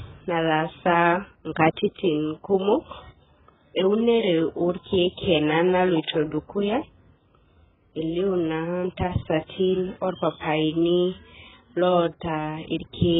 nataasa inkatitin kumok. Eunore orkeek ena naloito dukuya, elio naa ntasati orpapaini loota ilkeek